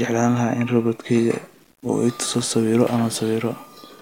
jeclahay in robot-kayga uu i tuso sawirro ama sawirro